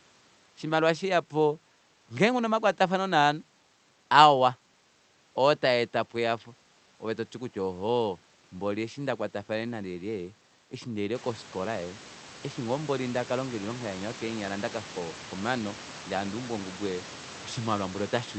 oshimaliwa ohashiyapo ngenge una omakwatafano novanhu awa oo taetapo ehafo ove toti kutya ohoo mboli eshi ndakwatafanene nalyelye eshi ndaile kofikola ee eshingoo mboli ndakalongele oilonga inya yokeenyala ndakaka omano ndee handi ndee handuumbu ongubu ee oshimaliwa mboli otashuuya